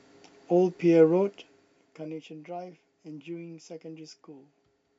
Old Pier Road Carnation Drive and Juying Secondary School